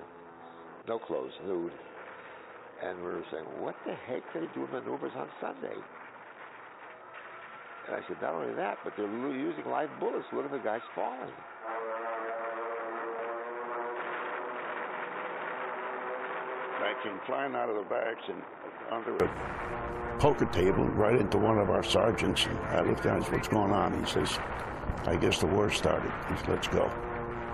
no clothes, nude. And we were saying, what the heck are they doing maneuvers on Sunday? And I said, not only that, but they're using live bullets. Look at the guys falling. I came flying out of the barracks and under a poker table right into one of our sergeants. And I looked down and said, what's going on? He says, I guess the war started. He said, let's go.